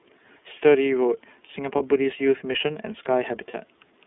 Sturdee Road Singapore Buddhist Youth Mission and Sky Habitat